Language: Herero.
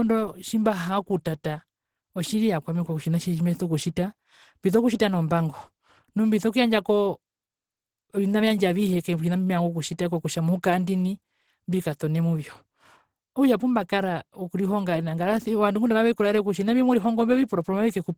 tjimbahara okutata otjiriya kwami kutja otjina atjihe tjimeso kutjita mbiso kutjita nombango nu mbiso kuyandja koo ovina vyandje avihe kovina mbimevanga okutjita kutja mukaa ndina mbikatone muvyo okutja opumbakara okurihonga enangasi ovandu ngunda mavekuraere kutja ovina mbimorihongo mbio viporoporo mavikekupae